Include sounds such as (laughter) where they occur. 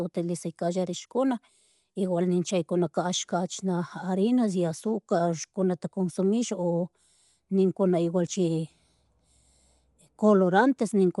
utiliza kallarishkuna (noise) igual nin chaykunaka ashka chishna harinas y azúcar kunata kunsumish o (noise) ninkuna igual chay (hesitation) colorantes ninkuna